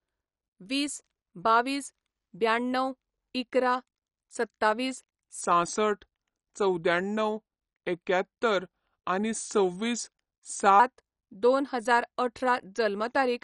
वीस, बावीस, ब्याण्णव, इकरा, सत्तावीस, सांसठ, चवद्याण्णव, एक्यात्तर आनी सव्वीस सात दोन हजार अठरा जल्म तारीख